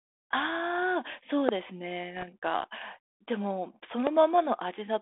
ああ、そうですね。なんか、でも、そのままの味だ